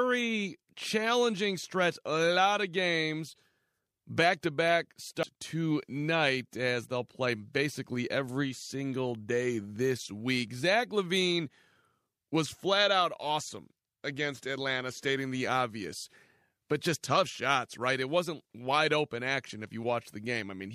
very challenging stretch, a lot of games. Back to back starts tonight as they'll play basically every single day this week. Zach LaVine was flat out awesome against Atlanta, stating the obvious. But just tough shots, right? It wasn't wide open action if you watch the game. I mean,